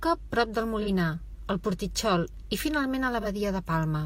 prop del Molinar, al Portitxol i finalment a la badia de Palma.